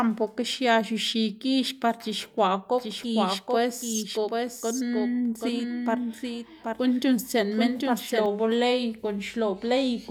boka sia c̲h̲ixi gix par c̲h̲ixkwaꞌ goꞌb gix pues, goꞌb guꞌn ziꞌd par guꞌn c̲h̲uꞌnnstsiꞌn minn par xloꞌbu ley, guꞌn xloꞌb ley y